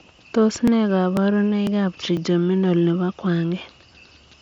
Tos nee kabarunoik ap Trigeminal nepo kwangeet?